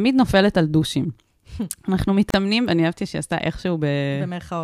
תמיד נופלת על דושים. אנחנו מתאמנים, אני אהבתי שהיא עשתה איכשהו ב... במרכאות.